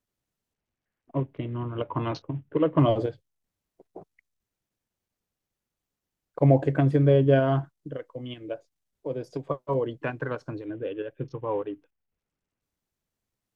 Ok, no, no la conozco. ¿Tú la conoces? ¿Cómo qué canción de ella recomiendas? ¿O es tu favorita entre las canciones de ella, ya que es tu favorita?